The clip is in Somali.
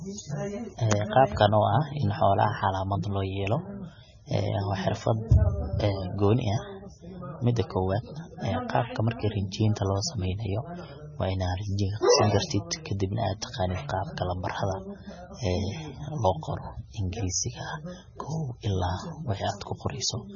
Ee Qabka oo ah in xoolaha calaamad looyelo ee waa xirfad ee gooni ah mida koowaad ee qabta marki rinjiyaynta loo samaynayo waa ina rajinka qasan kartid kadibna aa taqanid qabka lambaraha ee loo qoro ingrisiga ah kow ila waxii aad kuqorayso